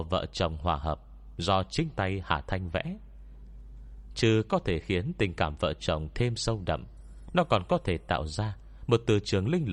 vợ chồng hòa hợp Do chính tay Hà Thanh vẽ Chứ có thể khiến tình cảm vợ chồng thêm sâu đậm Nó còn có thể tạo ra Một từ trường linh